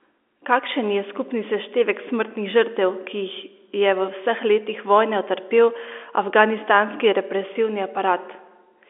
Kakšen je skupni seštevek smrtnih žrtev, ki jih je v vseh letih vojne utrpel afganistanski represivni aparat?